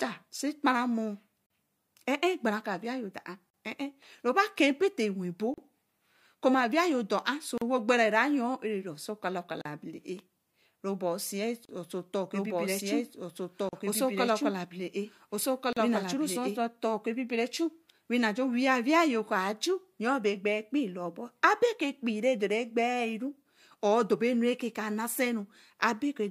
tita si kparan moor gbere koo awai yo dó an en en, ayon re ama na ru ko to ki tita si kpara moor gbere koo awai yo dáén wey gbere yon osi okale-okala abele á ru bôô si é oso tor oki abira ra yo gber kpii lo bi abe kó ekpu re dore gbero or doboo nu re kaa nase ru abe nu